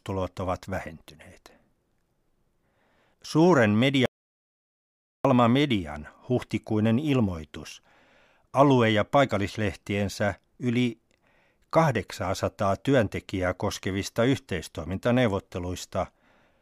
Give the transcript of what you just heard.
ovat vähentyneet. Suuren mediakonserni Alma Median huhtikuinen ilmoitus alue- ja paikallislehtiensä yli 800 työntekijää koskevista yhteistoimintaneuvotteluista –